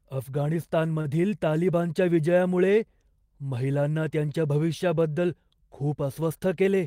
अफगाणिस्तानमधील तालिबानच्या विजयामुळे महिलांना त्यांच्या भविष्याबद्दल खूप अस्वस्थ केले.